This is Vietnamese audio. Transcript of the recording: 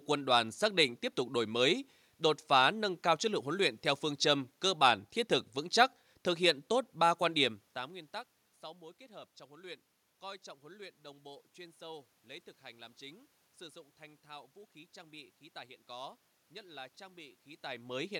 quân đoàn xác định tiếp tục đổi mới, đột phá nâng cao chất lượng huấn luyện theo phương châm cơ bản, thiết thực, vững chắc, thực hiện tốt 3 quan điểm, 8 nguyên tắc, 6 mối kết hợp trong huấn luyện, coi trọng huấn luyện đồng bộ chuyên sâu, lấy thực hành làm chính, sử dụng thành thạo vũ khí trang bị khí tài hiện có, nhất là trang bị khí tài mới hiện